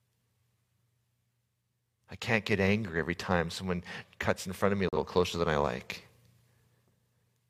I can't get angry every time someone cuts in front of me a little closer than I like.